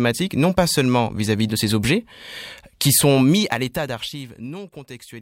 problématique, non pas seulement vis à -vis de ces objets, qui sont mis à l'état d'archives non contextualisées,